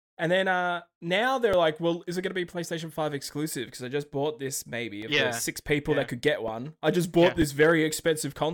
And then uh, now they're like, well, is it going to be PlayStation 5 exclusive? Because I just bought this, maybe. If yeah. there's six people yeah. that could get one, I just bought yeah. this very expensive